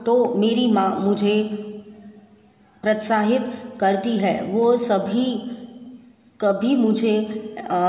तो मेरी माँ मुझे प्रोत्साहित करती है वो सभी कभी मुझे